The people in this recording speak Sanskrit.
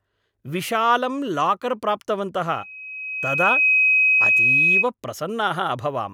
विशालं लाकर् प्राप्तवन्तः, तदा अतीव प्रसन्नाः अभवाम।